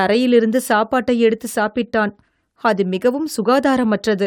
தரையிலிருந்து சாப்பாட்டை எடுத்து சாப்பிட்டான். அது மிகவும் சுகாதாரமற்றது.